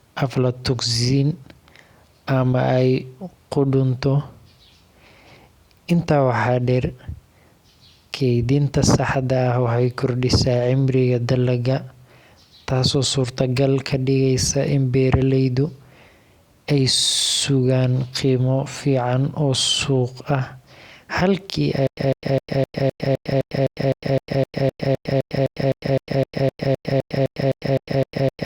aflatoxin ama ay qudhunto. Intaa waxaa dheer, kaydinta saxda ah waxay kordhisaa cimriga dalagga, taasoo suurtogal ka dhigeysa in beeraleydu ay sugaan qiimo fiican oo suuq ah halkii ay